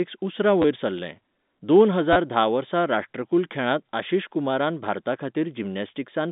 उसरा वयर सरलें, दोन हजार धा वर्सा राष्ट्रकुल खेळांत आशीष कुमारान भारताखातीर जिमनास्टिक्सांत